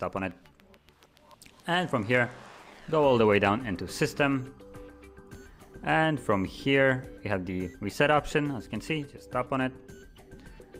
tap on it. And from here, go all the way down into system and from here, you have the reset option, as you can see, just tap on it.